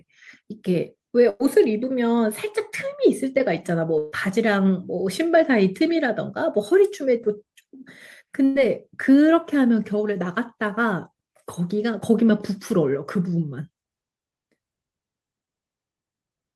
이렇게 왜 옷을 입으면 살짝 틈이 있을 때가 있잖아. 뭐 바지랑 뭐 신발 사이 틈이라던가, 뭐 허리춤에 또. 좀- 근데 그렇게 하면 겨울에 나갔다가 거기가, 거기만 부풀어 올려. 그 부분만.